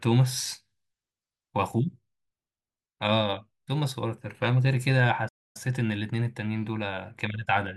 توماس وأخوه اه توماس وارثر فاهم غير كده حسيت إن الاتنين التانيين دول كمالة عدد